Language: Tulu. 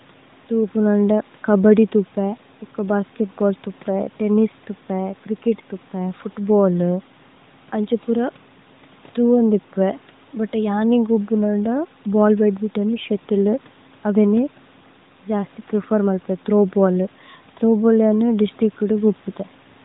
തുപുന്। അന്ദ കബദി തുപ്വേ ബുക്ക ബസ്കേത്ബല്ല് തുപ്വേ തേന്നിസ്। തുപ്വേ ച്രിച്കേത് തുപ്വേ ഫൂത്ബല്ലു അന്ഛ പുര ഥുവന്। ദിപ്വേ ബുത്ത യാനി ഗുബ്ബുന് അന്ദ ബല്ല് ബദ്മിന്തോനു। ശുത്ത്ലേഉ അവേനി ജസ്തി പ്രേഫേര്മല്പേ ഥ്രോവ് ബല്ലു। ഥ്രോവ് ബല്ലു അനു ദിസ്ത്രിച്ത് കുദു ഗുബ്ബുധേ।